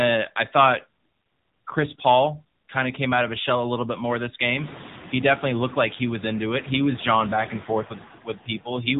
Uh, I thought Chris Paul kind of came out of a shell a little bit more this game. He definitely looked like he was into it. He was John back and forth with with people. He